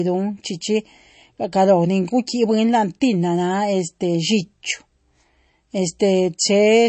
chxíchxi galóh nin gu´yih bwin la’nh tina naah dxíchyu